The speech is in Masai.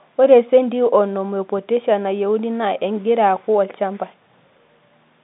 ore esentii onom ee potassium nayieuni NAA engira aku olchamba